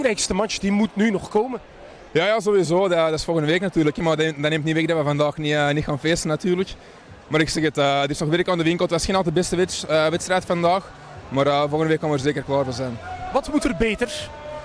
belangrijkste match die moet nu nog komen. Ja, ja sowieso. Dat, dat is volgende week natuurlijk. Maar dat, neemt niet weg dat we vandaag niet, niet gaan feesten natuurlijk. Maar ik zeg het, er eh, is nog werk aan de winkel. Het was geen altijd de beste eh, wedstrijd vandaag. Maar eh, volgende week kan we er zeker klaar voor zijn. Wat moet er beter?